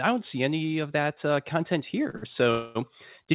I don't see any of that uh, content here. So